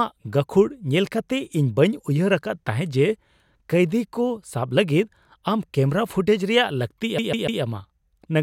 ᱜᱟᱹᱠᱷᱩᱲ ᱧᱮᱞ ᱠᱟᱛᱮᱜ, ᱤᱧ ᱵᱟᱹᱧ ᱩᱭᱦᱟᱹᱨ ᱟᱠᱟᱫ ᱛᱟᱦᱮᱸᱜ ᱡᱮ ᱠᱟᱹᱭᱫᱷᱤ ᱠᱚ ᱥᱟᱵ ᱞᱟᱹᱜᱤᱫ ᱟᱢ ᱠᱮᱢᱨᱟ ᱯᱷᱩᱴᱮᱡᱽ ᱨᱮᱭᱟᱜ ᱞᱟᱹᱠᱛᱤᱭ ᱟᱢᱟ ᱾